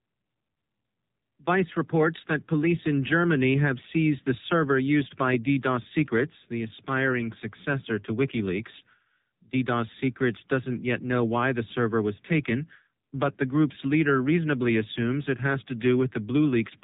Vice reports that police in Germany have seized the server used by DDoS Secrets, the aspiring successor to WikiLeaks. DDoS Secrets doesn't yet know why the server was taken but the group's leader reasonably assumes it has to do with the Blue Leaks